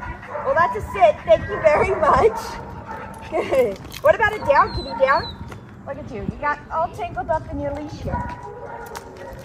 to sit. Thank you very much. Good. What about a down kitty down? Look at you. You got all tangled up in your leash here.